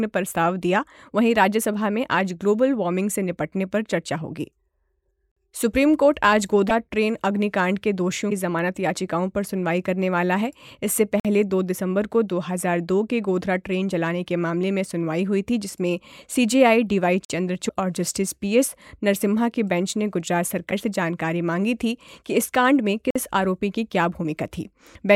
प्रस्ताव दिया वहीं राज्यसभा में आज ग्लोबल वार्मिंग से निपटने पर चर्चा होगी सुप्रीम कोर्ट आज गोधरा ट्रेन अग्निकांड के दोषियों जमानत याचिकाओं पर सुनवाई करने वाला है इससे पहले 2 दिसंबर को 2002 के गोधरा ट्रेन जलाने के मामले में सुनवाई हुई थी जिसमें सीजेआई डीवाई चंद्रचूड़ और जस्टिस पीएस नरसिम्हा के बेंच ने गुजरात सरकार से जानकारी मांगी थी कि इस कांड में किस आरोपी की क्या भूमिका थी